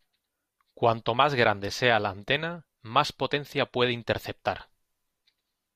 Cuanto más grande sea la antena, más potencia puede interceptar.